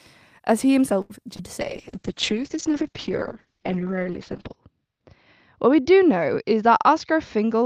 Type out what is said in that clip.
As he himself did say, the truth is never pure and rarely simple. What we do know is that Oscar Fingal